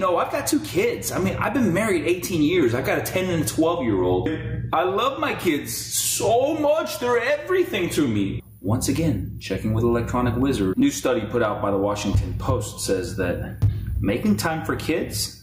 know, I've got two kids. I mean, I've been married 18 years. I've got a 10 and a 12 year old. I love my kids so much. They're everything to me. Once again, checking with Electronic Wizard. New study put out by the Washington Post says that making time for kids